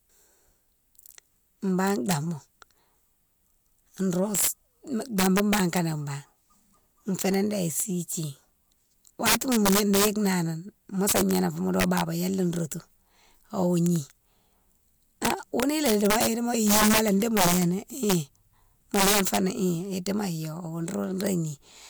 Banne dama nros, dambou banne kanan banne fénan danne sih thie, watima no yike mo yike nani mosa gnénan fo modo baba yané rotou awo gni, ha ghounou lé dimo, dimo gnimalé di mo léni hi, mo linfoni hi, idimo yo nro ro gni,